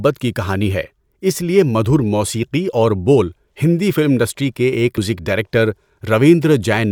کی کہانی ہے، اس لیے مدھر موسیقی اور بول ہندی فلم انڈسٹری کے ایک میوزک ڈائریکٹر رویندرا جین